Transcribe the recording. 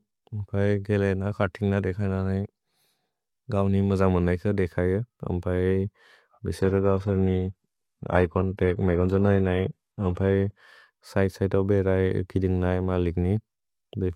अम्फै गेले न खतिन देख न नै। गौनि मजन्ग्मन् नैख देख य। अम्फै बिसेर गौसर्नि, ऐ कोन्तेक् मेगन्ज नै नै। अम्फै सैथ् सैथ ओबेरै कितिन् नै मलिक् नि। अम्फै